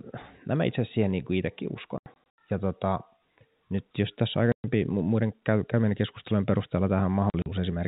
nämä itse asiassa siihen niin kuin itsekin uskon. Ja tota, nyt jos tässä aikaisempi muiden käymien keskustelujen perusteella tähän on mahdollisuus esimerkiksi